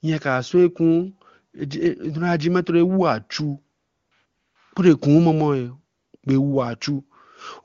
nye kra sow okun dare jima to woa achu. Ta